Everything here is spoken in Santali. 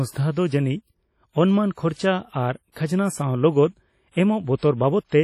ᱥᱚᱝᱥᱛᱷᱟ ᱫᱚ ᱡᱟᱹᱱᱤᱡᱽ ᱚᱱᱢᱟᱱ ᱠᱷᱚᱨᱪᱟ ᱟᱨ ᱠᱷᱟᱡᱽᱱᱟ ᱥᱟᱣ ᱞᱚᱜᱚᱫ ᱮᱢᱚᱜ ᱵᱚᱛᱚᱨ ᱵᱟᱵᱚᱫᱛᱮ